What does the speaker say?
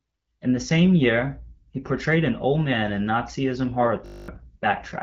In the same year, he portrayed an old man in Nazism horror thriller "Backtrack".